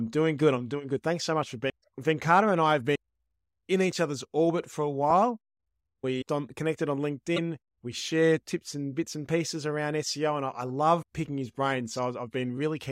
doing good. I'm doing good. Thanks so much for being Venkata and I have in each other's orbit for a while. We on connected on LinkedIn. We share tips and bits and pieces around SEO, and I, I love picking his brain. So I've been really keen